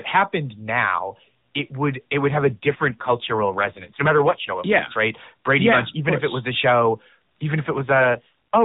happened now, it would it would have a different cultural resonance, no matter what show it yeah. was, right? Brady yeah, Bunch, even if it was a show, even if it was a oh